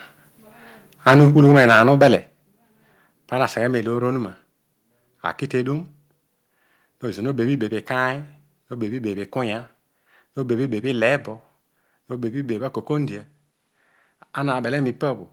ana uak pulughu menaan ubele ubele pana asegh eloor onuma aki tedum. Ezor no bebh ibebh ibebh ikaaiy. no bebh ibebh ikanya. no bebh ibebh akokondia. no bebh ibebh ileebo ana bele mipa bho